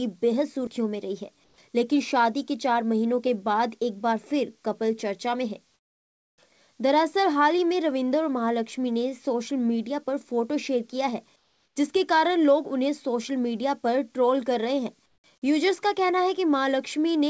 बेहद सुर्खियों में रही है लेकिन शादी के चार महीनों के बाद एक बार फिर कपल चर्चा में है दरअसल हाल ही में रविंदर और महालक्ष्मी ने सोशल मीडिया पर फोटो शेयर किया है जिसके कारण लोग उन्हें सोशल मीडिया पर ट्रोल कर रहे हैं यूजर्स का कहना है कि महालक्ष्मी ने